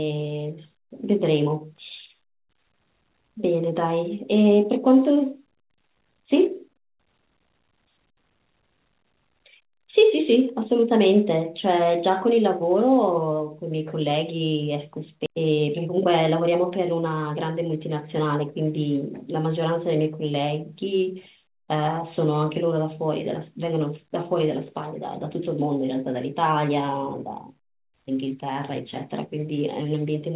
Eh, vedremo. Bene, dai. E per quanto... Sì? Sì, sì, sì, assolutamente. Cioè, già con il lavoro, con i miei colleghi esco spesso, e- perché comunque lavoriamo per una grande multinazionale, quindi la maggioranza dei miei colleghi eh, sono anche loro da fuori della- vengono da fuori dalla Spagna, da, da tutto il mondo, in realtà dall'Italia, dall'Inghilterra, eccetera. Quindi è un ambiente